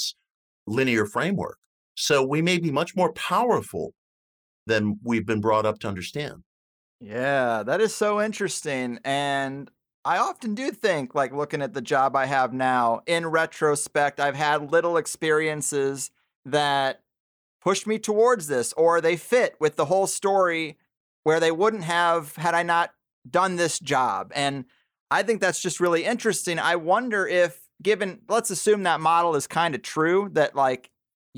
linear framework. So we may be much more powerful than we've been brought up to understand. Yeah, that is so interesting. And I often do think, like looking at the job I have now, in retrospect, I've had little experiences that pushed me towards this or they fit with the whole story where they wouldn't have had I not done this job. And I think that's just really interesting. I wonder if, given, let's assume that model is kind of true, that like